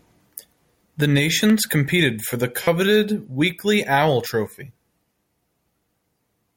The Nations competed for the coveted weekly "Owl" trophy.